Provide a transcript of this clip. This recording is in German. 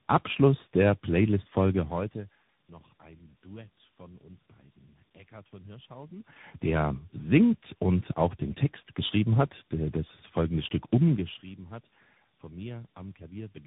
Abschluss der Playlist-Folge heute noch ein Duett von uns beiden. Eckhard von Hirschhausen, der singt und auch den Text geschrieben hat, der das folgende Stück umgeschrieben hat, von mir am Klavier